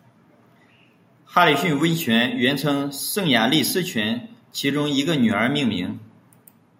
哈里逊温泉原称圣雅丽斯泉其中一个女儿命名。